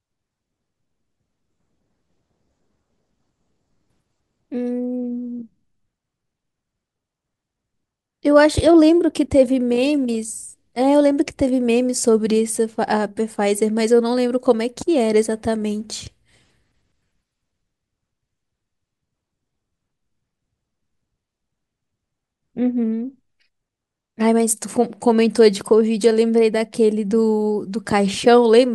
Hum, eu acho, eu lembro que teve memes. É, eu lembro que teve memes sobre essa fa- a Pfizer, mas eu não lembro como é que era exatamente. Uhum. Ai, mas tu com- comentou de Covid, eu lembrei daquele do, do caixão, lembra?